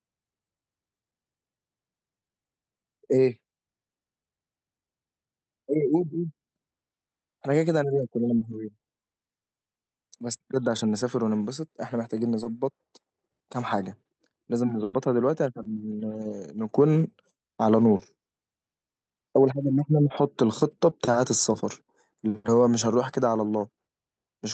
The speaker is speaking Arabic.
ايه ايه قول احنا كده كده هنبقى كلنا مهووسين بس بجد عشان نسافر وننبسط احنا محتاجين نظبط كام حاجة لازم نظبطها دلوقتي عشان آه، نكون على نور اول حاجة ان احنا نحط الخطة بتاعة السفر اللي هو مش هنروح كده على الله مش